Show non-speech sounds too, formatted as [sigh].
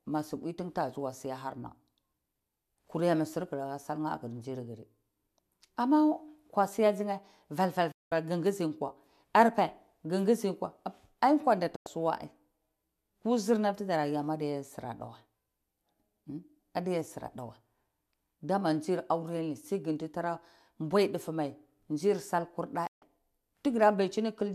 ma sun pwi tine taga siyarvainar ha kura ma sirgir aka salar nheh agir kurar sirgir ama kwa siya dzi nheh [unintelligible] gheh ngizi nkwa arpeh ngi ngnizi kwa ai kwanda ata suwa ai ko zir nam tidarayama adiya da siman dawa [hesitation] adiya du sinam dawai dama nzir aure ni sai gunam dara mbwai dufu mai nzir sai kulta tigira bacini